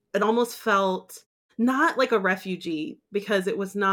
It almost felt not like a refugee because it was